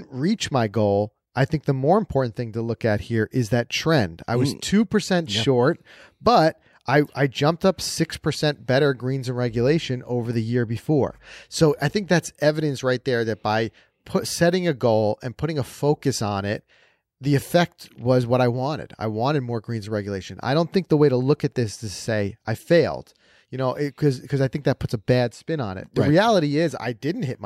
reach my goal, I think the more important thing to look at here is that trend. I was mm. two percent short, but I, I jumped up 6% better greens and regulation over the year before. So I think that's evidence right there that by put, setting a goal and putting a focus on it, the effect was what I wanted. I wanted more greens and regulation. I don't think the way to look at this is to say I failed, you know, because I think that puts a bad spin on it. The right. reality is I didn't hit